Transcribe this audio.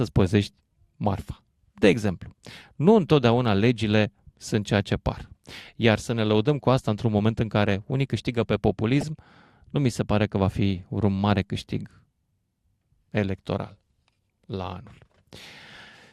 să-ți păzești marfa. De exemplu, nu întotdeauna legile sunt ceea ce par. Iar să ne lăudăm cu asta într-un moment în care unii câștigă pe populism, nu mi se pare că va fi un mare câștig electoral la anul.